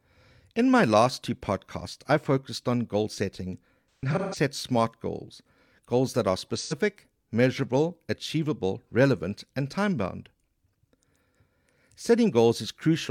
In my last two podcasts, I focused on goal setting and how to set smart goals, goals that are specific, measurable, achievable, relevant, and time bound. Setting goals is crucial